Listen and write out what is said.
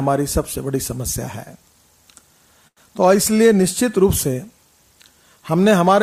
हमारी सबसे बड़ी समस्या है तो इसलिए निश्चित रूप से हमने हमारे